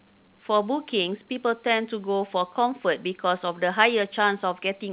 for bookings people tend to go for Comfort because of the higher chance of getting